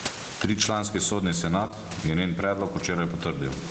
Tričlanski sodni senat je njen predlog včeraj potrdil.